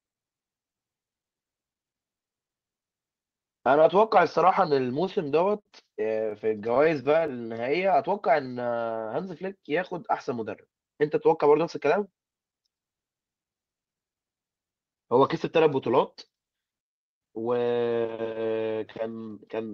انا اتوقع الصراحه ان الموسم دوت آه، في الجوائز بقى النهائيه اتوقع ان آه، هانز فليك ياخد احسن مدرب انت تتوقع برضه نفس الكلام هو كسب ثلاث بطولات وكان كان